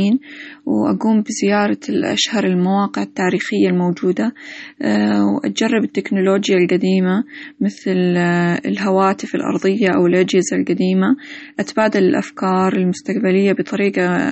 وأقوم بزيارة -ل- أشهر المواقع التاريخية الموجودة، وأجرب التكنولوجيا القديمة مثل -ال- الهواتف الأرظية أو الأجهزة القديمة، أتبادل الأفكار المستقبلية بطريقة